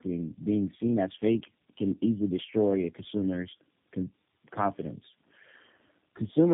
marketing, being seen as fake can easily destroy a consumer's con- confidence. Consumers